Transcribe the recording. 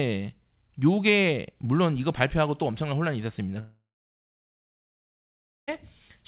이제 요게 물론 이거 발표하고 또 엄청난 혼란이 있었습니다. 때